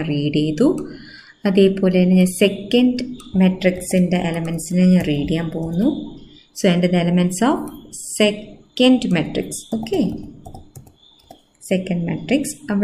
read ചെയ്തു അതേപോലെ തന്നെ ഞാൻ സെക്കൻഡ് മെട്രിക്സിൻ്റെ എലമെൻസിനെ ഞാൻ റീഡ് ചെയ്യാൻ പോകുന്നു സോ എൻ്റെ the elements of second matrix okay second matrix